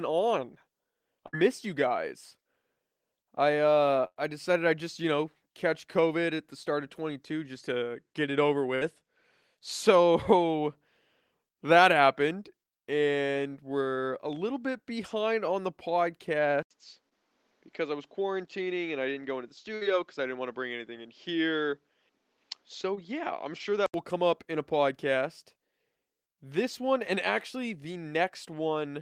on? I missed you guys. I uh I decided I just, you know, catch COVID at the start of 22 just to get it over with. So that happened and we're a little bit behind on the podcasts because I was quarantining and I didn't go into the studio cuz I didn't want to bring anything in here. So yeah, I'm sure that will come up in a podcast this one and actually the next one